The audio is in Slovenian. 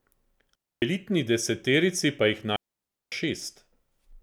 elitni deseterici pa jih šest.